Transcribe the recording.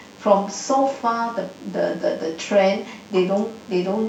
from so far the the the the trend they don't they don't